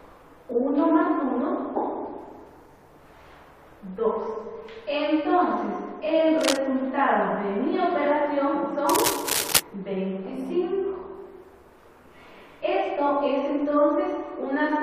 1 más 1 son 2. Entonces, el resultado de mi operación son 20.